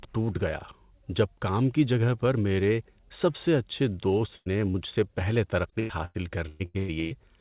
ٹوٹ گیا جب کام کی جگہ پر میرے سب سے اچھے دوست نے مجھ سے پہلے ترقی حاصل کرنے کے لیے